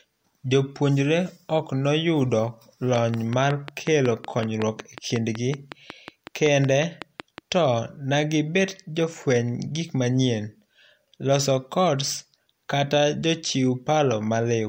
Jopuonjre ok noyudo lony mar kelo konyruok ekindgi kende to negibet jofueny gik manyien, loso codes kata jochiw paro maliw.